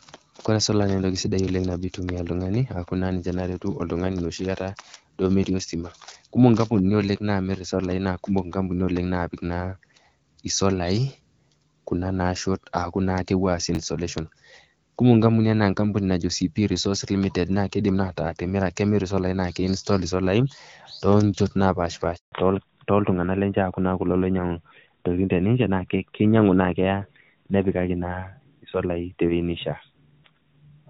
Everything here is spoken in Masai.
Kore solar na entoki sidai tenitumia oltungani aku ninche naretu oltungani enoshi kata duo metii ositima, ketii nkampunini kumok namir solar nakumok nkampunini kumok namir password kuna napuo aas installation kumok nkampunini anaa enajo cp resource limited nakemir isolai na ke install solai tonchot napashipasha, oltunganak lenye metaa nche oinyangu ntokitin teninche, kinyangu na keya nepikaki na solai tewueji nishaa